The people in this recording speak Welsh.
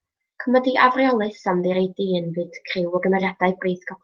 Comedi afreolus am ddireidi ynfyd criw o gymeriadau brith